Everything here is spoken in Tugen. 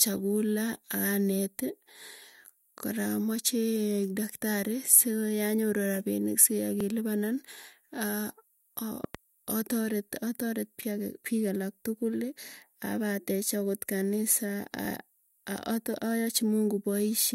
chakula akaneti, kora amache aek daktari sikoi anyoru rapinik siyekilipanan atarepiik alak tuguli apatech akot kanisa, ayachi mungu poisyet.